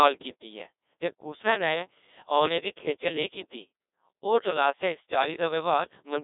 काल कीती ऐ, ते कुसै ने औने दी खेचल नेईं कीती! होटलै आसेआ इस चाल्ली दा ब्यहार